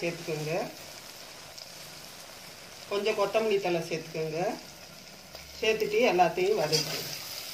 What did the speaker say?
சேர்த்துக்கோங்க கொஞ்சம் கொத்தமல்லி தலை சேர்த்துக்கோங்க சேர்த்துட்டு எல்லாத்தையும் வதக்கிடுங்க